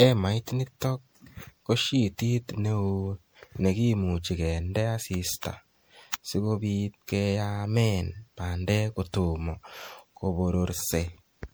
emait nitok ko shyitit ne oo ne kimuuchi kende asiista si kobiitkeyaamen bandek kotomo kobororse.